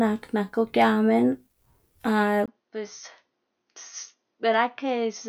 nak, naku gia minn pues verá ke